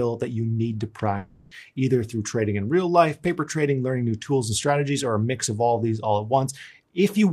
that you need to practice, either through trading in real life, paper trading, learning new tools and strategies, or a mix of all of these all at once. If you